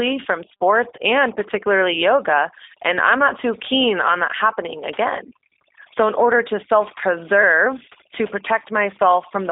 from sports and particularly yoga, and I'm not too keen on that happening again. So, in order to self preserve, to protect myself from the